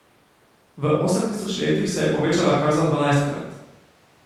V osem tisoč letih se je povečala kar za dvanajstkrat.